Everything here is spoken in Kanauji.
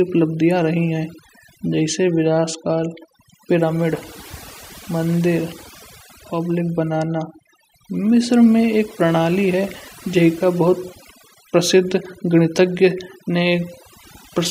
उपलब्धियाँ रही हैं। जैसे विकास कार्य, पिरामिड, मंदिर, पब्लिक बनाना। मिश्र में एक प्रणाली है। जाई का भुत प्रसिद्ध नये